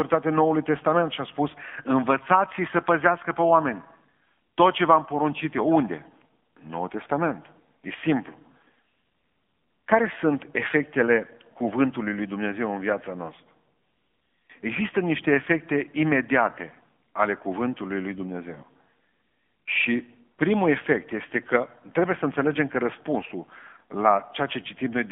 autoritate Noului Testament și a spus, învățați-i să păzească pe oameni. Tot ce v-am poruncit eu. Unde? Noul Testament. E simplu. Care sunt efectele cuvântului lui Dumnezeu în viața noastră? Există niște efecte imediate ale cuvântului lui Dumnezeu. Și primul efect este că trebuie să înțelegem că răspunsul la ceea ce citim noi